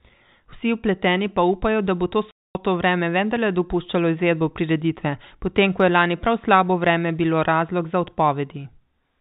Vsi vpleteni pa upajo, da bo to soboto vreme vendarle dopuščalo izvedbo prireditve, potem ko je lani prav slabo vreme bilo razlog za odpovedi.